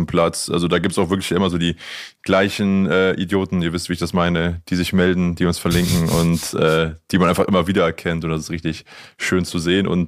dem Platz. Also da gibt es auch wirklich immer so die gleichen äh, Idioten, ihr wisst, wie ich das meine, die sich melden, die uns verlinken und äh, die man einfach immer wieder erkennt. Und das ist richtig schön zu sehen. Und